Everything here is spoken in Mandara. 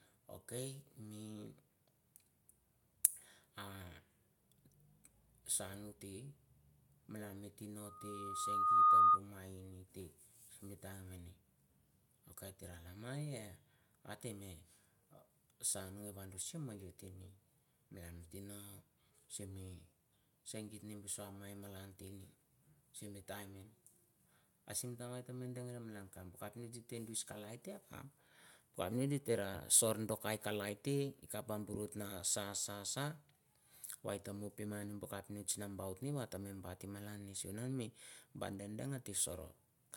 okay mi san uti malan tino te sengi bu mai ite simi taim okay etara namei ate me sane va git ne malan tino se mi segit ne mi bu so malan te simitiam asim tiam va te deng malan ka bu kepnits ti te dis kalai te akap va ngi ater a sor a kalai te gi kap te burut na sa sa sa va et ah mop ngan bu kepnits nambaut nge vaton mi bat i malana si ngu ba deng deng ate sor